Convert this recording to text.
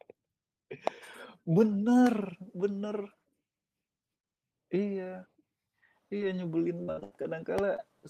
Bener, bener. Iya, iya nyebelin banget kadangkala